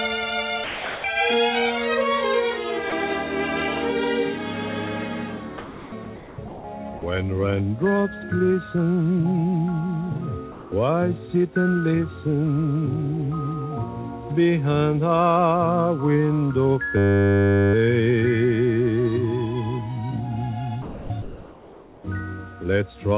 When raindrops glisten, why sit and listen behind our window pane? Let's stroll